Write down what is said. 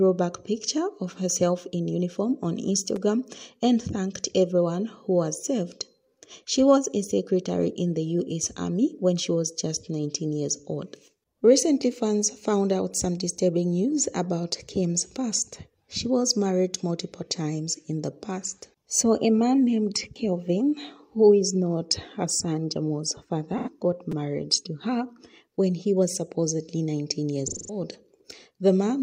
throwback picture of herself in uniform on Instagram and thanked everyone who has served. She was a secretary in the US Army when she was just 19 years old. Recently, fans found out some disturbing news about Kim's past. She was married multiple times in the past. So, a man named Kelvin, who is not Hassan Jamal's father, got married to her when he was supposedly 19 years old. The man